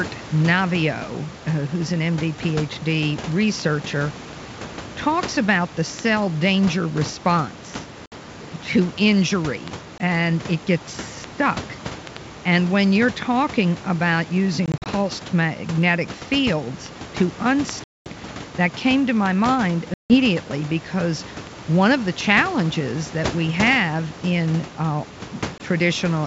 Naviaux, uh, who's an MD PhD researcher talks about the cell danger response to injury and it gets stuck. And when you're talking about using pulsed magnetic fields to unstick, that came to my mind immediately because one of the challenges that we have in uh, traditional